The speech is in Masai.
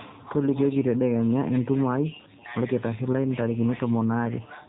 tolikioki tadekenya entumoto aai olkitari lai ntarikini tomon aare